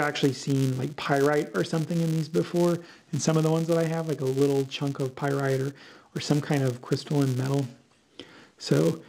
actually seen like pyrite or something in these before, and some of the ones that I have, like a little chunk of pyrite or, or some kind of crystalline metal. So,